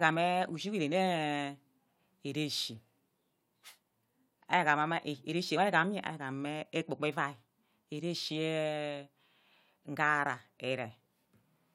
Arigami ushi wor irenne eh erechi, erechi wor ani gameh eh arigameh egbu-bu ivai, erechi eh ngara ere,